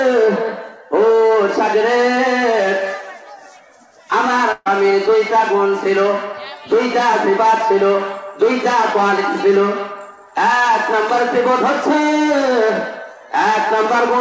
ও সাগরে আমার স্বামী দুইটা গুণ ছিল দুইটা আশীর্বাদ ছিল দুইটা কোয়ালিটি ছিল এক নাম্বার বিপদ হচ্ছে এক নম্বর গুণ